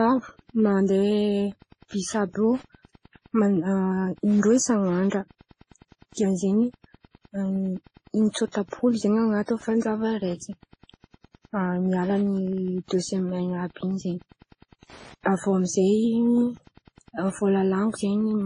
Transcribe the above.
zah mandeha bisy àby rô in-droe isan'andra dikan'izen̈y in-tsôta-polo zen̈y an̈aty fanjava araiky miala ny desemainy àby in̈y zen̈y avô amizay vola lan̈iko zen̈y